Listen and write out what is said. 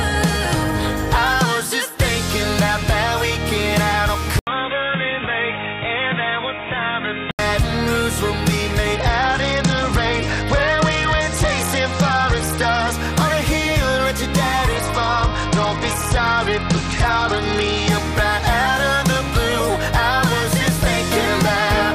I was just that weekend out Cumberland Lake And that made out in the rain Where we chasing stars on a hill at your daddy's farm Don't be sorry for calling me